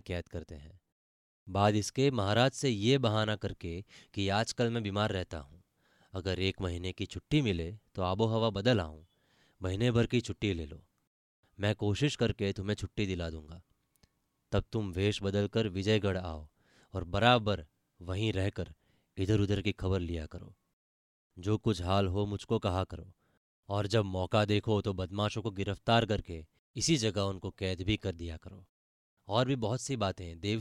कैद करते हैं बाद इसके महाराज से ये बहाना करके कि आजकल मैं बीमार रहता हूँ अगर एक महीने की छुट्टी मिले तो आबो हवा बदल आऊँ महीने भर की छुट्टी ले लो मैं कोशिश करके तुम्हें छुट्टी दिला दूंगा तब तुम वेश बदल कर विजयगढ़ आओ और बराबर वहीं रहकर इधर उधर की खबर लिया करो जो कुछ हाल हो मुझको कहा करो और जब मौका देखो तो बदमाशों को गिरफ्तार करके इसी जगह उनको कैद भी कर दिया करो और भी बहुत सी बातें देवसी